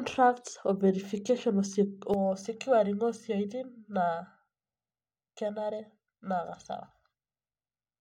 contracts oo verification oo securing oo siatin naa kenare na kisawe.